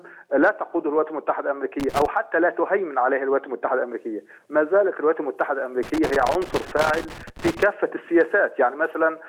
لا تقوده الولايات المتحده الامريكيه او حتى لا تهيمن عليه الولايات المتحده الامريكيه، ما زالت الولايات المتحده الامريكيه هي عنصر فاعل في كافه السياسات، يعني مثلا